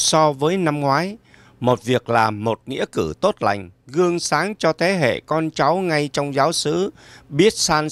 so với năm ngoái, một việc làm một nghĩa cử tốt lành, gương sáng cho thế hệ con cháu ngay trong giáo xứ, biết san